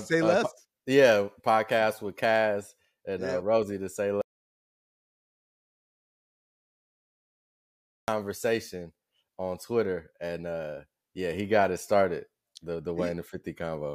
uh, a say uh, less. Yeah, podcast with Kaz and uh, yeah. uh, Rosie to say less. conversation on Twitter, and uh yeah, he got it started the the Wayne he, and 50 combo.